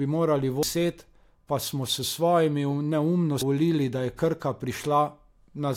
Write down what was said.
morali deset, pa smo s svojimi neumnostmi dovolili, da je Krka prišla